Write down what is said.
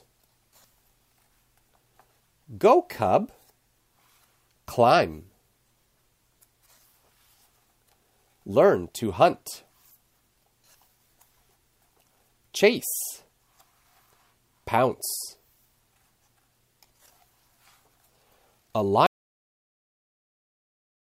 Go, cub. Climb. Learn to hunt. Chase. Pounce. A lion